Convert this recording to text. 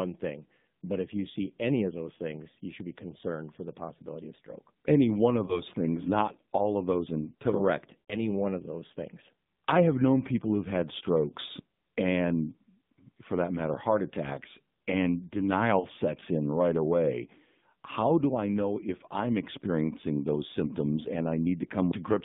thing. But if you see any of those things, you should be concerned for the possibility of stroke. Any one of those things, not all of those in total. Correct. Any one of those things. I have known people who've had strokes and for that matter, heart attacks, and denial sets in right away. How do I know if I'm experiencing those symptoms and I need to come to grips